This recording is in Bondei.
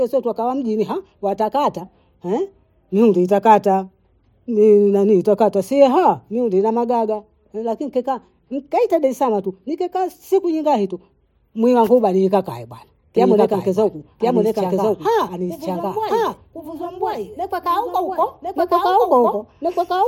sie twakabha mjini watakata mwili nani hutakata sie mwili una magaga lakini nkaita Daslama tu, nkekaa siku ningae, mwili wangu hubadilika kae bwana nkayemwenekazouku anichangaa uvuzwa mbwaile uvuza mbwai mwekakaa ukouko, mwekakaa ukouko.